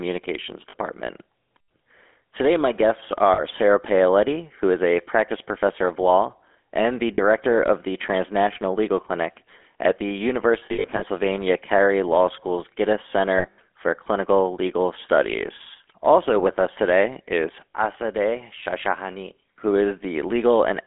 Communications Department. Today, my guests are Sarah Paoletti, who is a practice professor of law and the director of the Transnational Legal Clinic at the University of Pennsylvania Carey Law School's Gittis Center for Clinical Legal Studies. Also with us today is Azadeh Shahshahani who is the Legal and